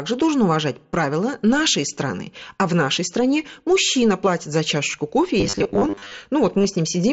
должен уважать правила нашей страны. А в нашей стране мужчина платит за чашечку кофе, если он, ну вот мы с ним сидим,